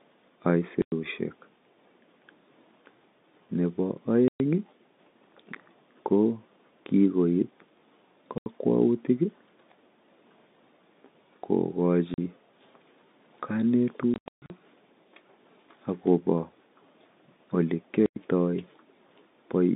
aisurushek. Nepo aeng' ko kikoip kakwautik kokachi kanetutilk akopa ole kiyaitai